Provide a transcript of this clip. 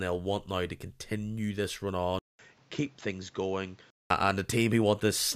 they'll want now to continue this run on keep things going, uh, and the team who want to